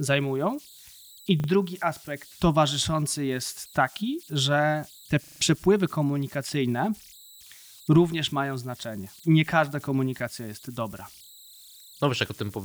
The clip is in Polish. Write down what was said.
zajmują. I drugi aspekt towarzyszący jest taki, że te przepływy komunikacyjne również mają znaczenie i nie każda komunikacja jest dobra. No wiesz, jak o tym